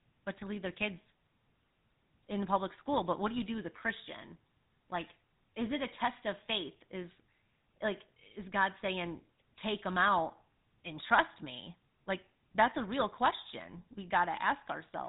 but to leave their kids in the public school. But what do you do as a Christian? Like, is it a test of faith? Is like, is God saying, take them out and trust me? Like, that's a real question we got to ask ourselves.